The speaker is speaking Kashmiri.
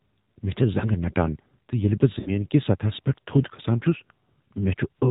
۔ مےٚ چھےٚ زنٛگہ نٹان ، تہٕ ییٚلہ بہٕ زمین كہِ سطحس پیٚٹھ تھوٚد كھسان چُھس مے٘ چُھ